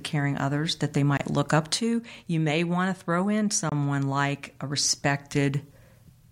caring others that they might look up to. You may want to throw in someone like a respected